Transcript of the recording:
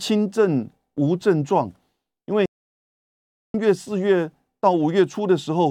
轻症、无症状。因为月、四月到五月初的时候，